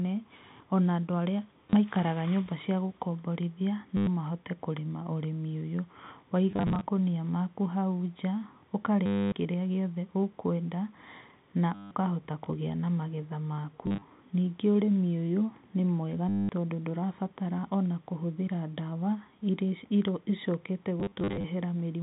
ona andũ arĩa maikaraga nyũmba cia gũkomborithia no mahote kũrĩma ũrĩmi ũyũ, waiga makũnia maku hau nja, ũkarĩma kĩrĩa gĩothe ũkwenda na ũkahota kũgĩa na magetha maku. Ningĩ ũrĩmi ũyũ nĩ mwega nĩtondũ ndũrabatara ona kũhũthĩra ndawa iria icokete gũtũrehera mĩrimũ